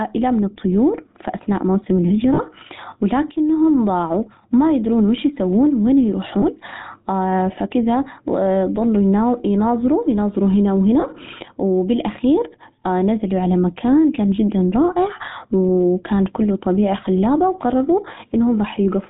عائلة من الطيور في أثناء موسم الهجرة، ولكنهم ضاعوا، ما يدرون وش يسوون، وين يروحون، فكذا ظلوا يناظروا، يناظروا هنا وهنا، وبالآخير نزلوا على مكان كان جداً رائع وكان كله طبيعة خلّابة، وقرروا أنهم راح يوجفون